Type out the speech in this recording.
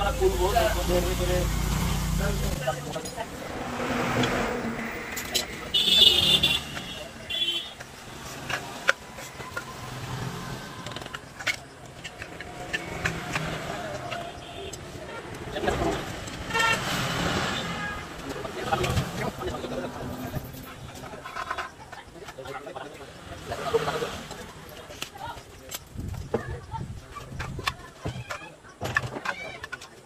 আমরা করবো